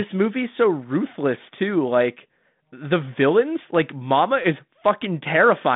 This movie's so ruthless too. Like the villains, like Mama is fucking terrifying